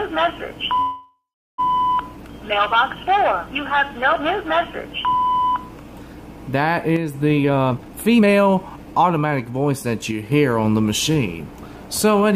message. Mailbox 4, you have no new message. That is the uh, female automatic voice that you hear on the machine. So